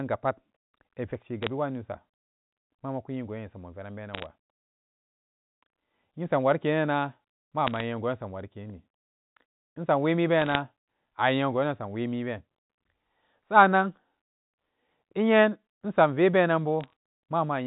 wimanangapat e fekshi e gabiwaa nusa mama kuyingo kuyigoa'nesam moveran benan waa esamwankerana mama yengon esamwarikenni insam wemibena ayenangon e sam wemi benan sa'annan inyen insam vee benan bo ma'ama a